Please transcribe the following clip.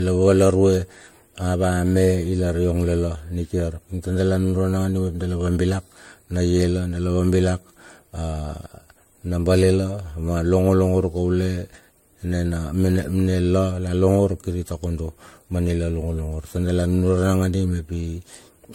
la valarue ava me i lar yong la la nikiar. Tar dala nunuran nagandi mep dala vabilak na ie la. dala vabilak a na bale la, ma longo longor kaule, nena mena nena la longor kiri takodo ma nila longolongor. Tar dala nunuren nangandi mep i